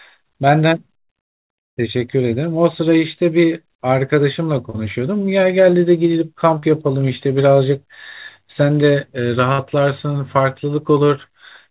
Benden Teşekkür ederim. O sıra işte bir arkadaşımla konuşuyordum. Ya geldi de gidip kamp yapalım işte birazcık. Sen de e, rahatlarsın, farklılık olur.